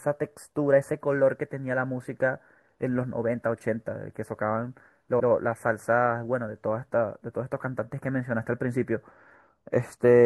esa textura, ese color que tenía la música en los 90, 80, de que tocaban lo- las salsas, bueno, de toda esta, de todos estos cantantes que mencionaste al principio. Este,